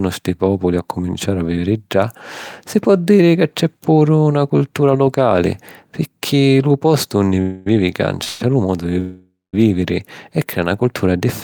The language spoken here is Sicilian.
sti pòpuli accuminciaru a vìviri ddà, si po diri ca c’è puru na cultura lucali. Picchì lu postu unni vivi cancia lu modu di viviri e crea na cultura